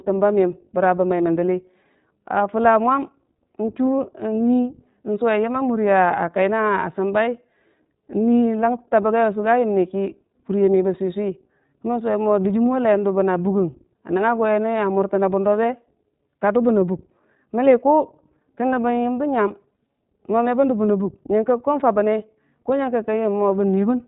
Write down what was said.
təmba miyəm bʊra əbn mai mən dəli a fulla mwam n'chu, n'nui, n'suwe yəmma mura kai na səmbai nui langəttal bəgalyʊ sʊja yomni ki furyamiyʊ bo swi- swi kəmən suwe mo dəjɨɨm wale dʊ bənna bukgə nənnga ji yənne a murtəna bʊndo be ka dubən a buk mənni ku kəm nəmbən yəmbə nyam mo, mebən dubəna bʊla nyəng kə ku fabonne kʊ nyəngke kən yəm mo bən nui bən